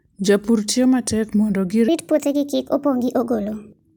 Jopur tiyo matek mondo gi rit puothegi kik opong' gi ogolo.